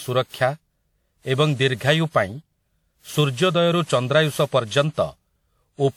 ସୁରକ୍ଷା ଏବଂ ଦୀର୍ଘାୟୁ ପାଇଁ ସୂର୍ଯ୍ୟୋଦୟରୁ ଚନ୍ଦ୍ରାୟୁଷ ପର୍ଯ୍ୟନ୍ତ